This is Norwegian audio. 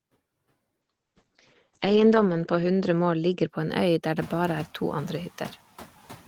Eiendommen på 100 mål ligger på en øy, der det bare er to andre hytter.